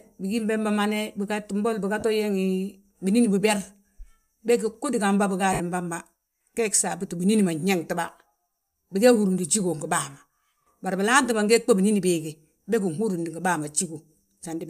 bigim bembe mane, biga, mboli biga to yeeŋi binín biber. Bége gudi gamba bigaadi bamba. Geegi saabuti binín ma nyeetibà, bige húrndi bjígo ngi bàa ma. Bari bilaanti ma ngeg bommu binín béege, bége nhúrindi ngi bàa ma bjígo, jandi